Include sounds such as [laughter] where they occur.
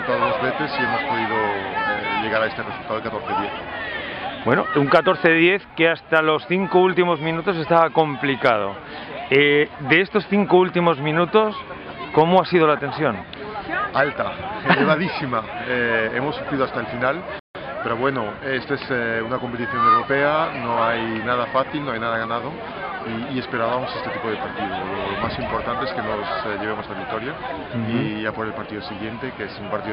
anotado dos veces y hemos podido eh, llegar a este resultado de 14-10. Bueno, un 14-10 que hasta los cinco últimos minutos estaba complicado. Eh, de estos cinco últimos minutos, ¿cómo ha sido la tensión? Alta, elevadísima. [laughs] Eh, hemos sufrido hasta el final, pero bueno, esta es eh, una competición europea, no hay nada fácil, no hay nada ganado y, esperábamos este tipo de partido. Lo, más importante es que nos eh, llevemos la victoria y ya por el partido siguiente, que es un partido